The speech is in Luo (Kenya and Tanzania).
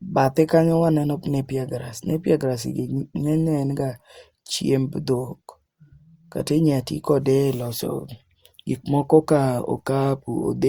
bathe kanyo waneno napier grass , nappier grass gi ng'enyne en ga chiemb dhok . Kati nya ti kode e lose kik moko kaka okapu,